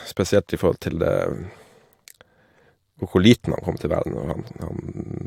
Spesielt i forhold til det på hvor liten han kom til å være når han han